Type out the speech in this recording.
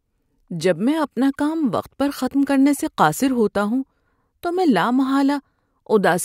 جب میں اپنا کام وقت پر ختم کرنے سے قاصر ہوتا ہوں تو میں لامحالہ اداسی